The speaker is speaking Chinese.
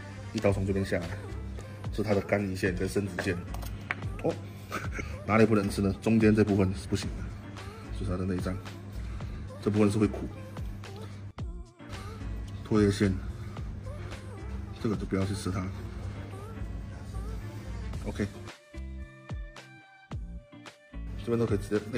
一刀从这边下来，是它的肝胰腺跟生殖腺。哦，哪里不能吃呢？中间这部分是不行的，是它的内脏。这部分是会苦，唾液腺，这个就不要去吃它。OK，这边都可以直接内